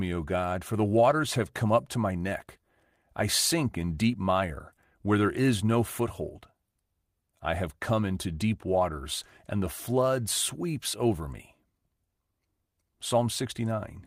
me, O God, for the waters have come up to my neck. I sink in deep mire, where there is no foothold. I have come into deep waters, and the flood sweeps over me. Psalm 69,